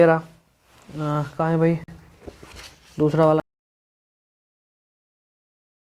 रहा कहाँ है भाई दूसरा वाला